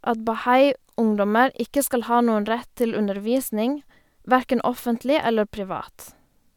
at bahai- ungdommer ikke skal ha noen rett til undervisning, hverken offentlig eller privat.